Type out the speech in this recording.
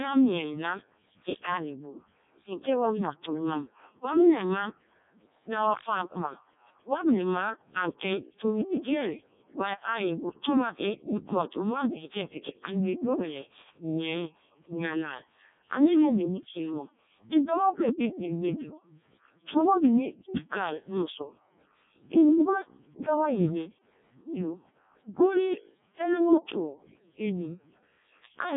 amie na ki kai ye bu ike wamna tolomam wa minia ma dawo faan kuma waminima an ke tomi dikia be ai bo tonma te ye kma tomma dikite ani be biobele mie nyana-a anime meni tie mo i dawo weri diri me bio tuoma meni dukoai mienso inima dawa ye me bio gbori erebo tuo emi